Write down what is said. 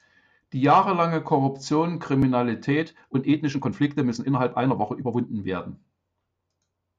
Die jahrelange Korruption, Kriminalität und ethnischen Konflikte müssen innerhalb einer Woche überwunden werden.